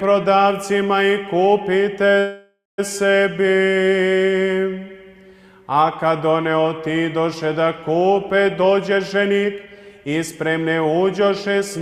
prodavcima i kupite sebi. A kad one otidoše da kupe, dođe ženik i spremne uđoše s